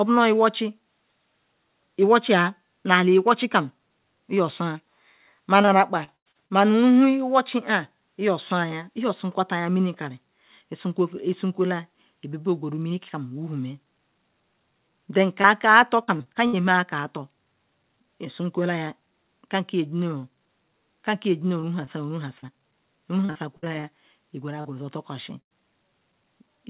obro twochi nu ala iwacher iyo sun sunk watal on bronca bronca ma nu rakpo ma ni wo che ibia guru mini frangwo me ishi ka otal kam i do kosiya